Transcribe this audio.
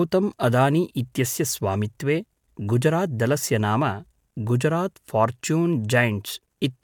गौतम्अदानी इत्यस्य स्वामित्वे गुजरात् दलस्य नाम गुजरात् ऴार्चून् जैण्ट्स्